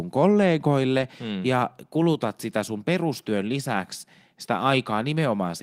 kollegoille mm. ja kulutat sitä sun perustyön lisäksi sitä aikaa nimenomaan